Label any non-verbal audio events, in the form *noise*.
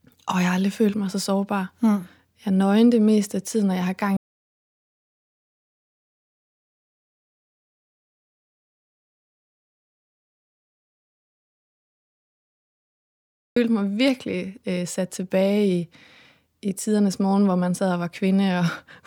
åh, jeg har aldrig følt mig så sårbar. Mm. Jeg er nøgen det meste af tiden, og jeg har gang følte mig virkelig øh, sat tilbage i, i tidernes morgen, hvor man sad og var kvinde og *laughs*